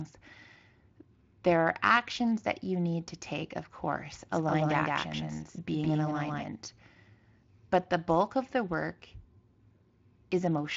there are actions that you need to take, of course, aligned actions, being in alignment. But the bulk of the work is emotional,